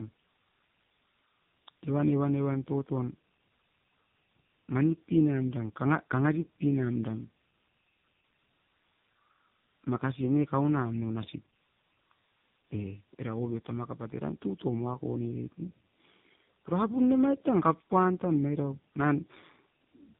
omain toton kapuan tan, kanga rippian kangaripam kauan, tuto tama kauam ne